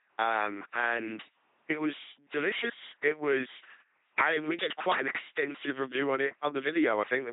Um, and it was delicious. It was I mean, we did quite an extensive review on it on the video, I think. That